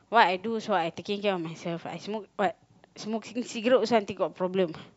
what I do is what I taking care on myself I smoke what smoking cigarette also until got problem